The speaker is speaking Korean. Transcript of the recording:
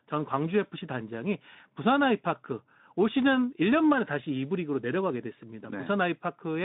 전 광주FC 단장이 부산아이파크 올 시즌 1년 만에 다시 이브릭으로 내려가게 됐습니다. 네. 부산